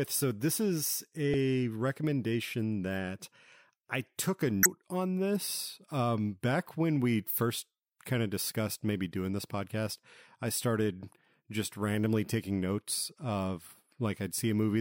with so this is a recommendation that I took a note on this um, back when we first kind of discussed maybe doing this podcast. I started just randomly taking notes of like I'd see a movie